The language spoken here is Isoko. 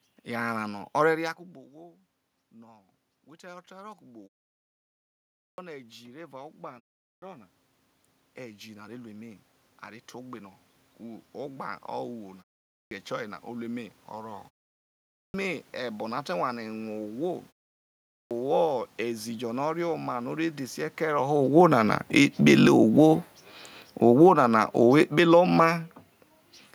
yo arao no o re ria kugbe ohwo no who te ote rro kugbe owhe oterono eji orro evao ogba na no no na ejina re ru eme a re re ogbeno who ogba or uwou na ighe tioyena o ru eme orro no keme ebo na te wane rue ohwo owo ezi jo no orie omano ore dhese kee roho ohwo nana yo ekpehre ohwo, ohwo nana wo ekpehre omoa